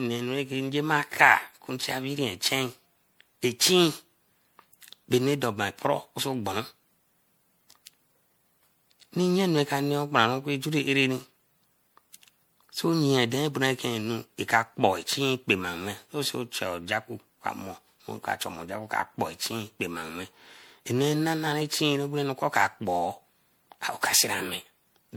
nanu rema jema nkaa rene achen. A chin bey anura dorma poroo gbonru re ne okparanwo ra ke jue arare. Soe dere eken anu eka kpoi kpemawen ojakpo amor, ojakpo ka kpoi chin kpomawen.